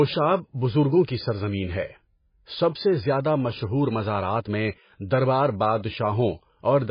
خوشاب بزرگوں کی سرزمین ہے، سب سے زیادہ مشہور مزارات میں دربار بادشاہوں اور